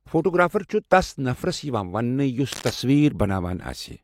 photographer چھُ تس نفرس یِوان ونٛنہٕ یُس تصویٖر بناوان آسہِ